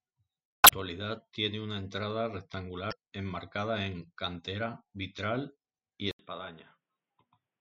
actualidad tiene una entrada rectangular enmarcada en cantera, vitral y espadaña.